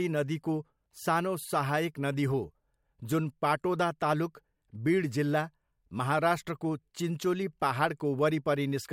नदीको सानो सहायक नदी हो जुन पाटोदा तालुक, बिड जिल्ला, महाराष्ट्रको चिन्चोली पाहाडको वरिपरि